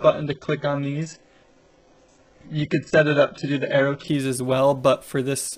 button to click on these you could set it up to do the arrow keys as well, but for this